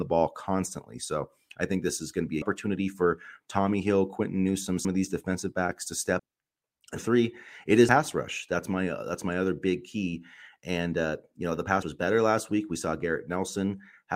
the ball constantly. So, I think this is going to be a opportunity for Tommy Hill, Quinton Newsome, some of these defensive backs to step and three, it is pass rush. That's my uh, that's my other big key. And uh, you know the pass was better last week. We saw Garrett Nelson have